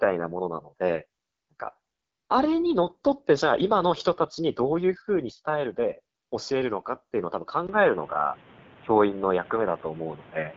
たいなものなので、なんか、あれにのっとってじゃあ今の人たちにどういうふうにスタイルで教えるのかっていうのを多分考えるのが教員の役目だと思うので、